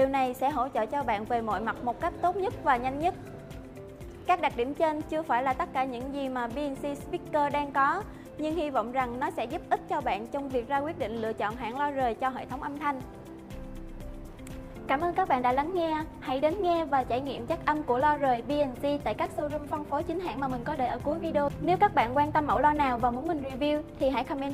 này sẽ hỗ trợ cho bạn về mọi mặt một cách tốt nhất và nhanh nhất. Các đặc điểm trên chưa phải là tất cả những gì mà BNC Speaker đang có, nhưng hy vọng rằng nó sẽ giúp ích cho bạn trong việc ra quyết định lựa chọn hãng loa rời cho hệ thống âm thanh. Cảm ơn các bạn đã lắng nghe. Hãy đến nghe và trải nghiệm chất âm của lo rời BNC tại các showroom phân phối chính hãng mà mình có để ở cuối video. Nếu các bạn quan tâm mẫu lo nào và muốn mình review thì hãy comment